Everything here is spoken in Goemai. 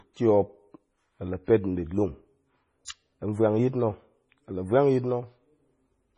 ƙiop, hen la pet nɓitlung, hen vwang yit na̱, hen la vwang yit na̱,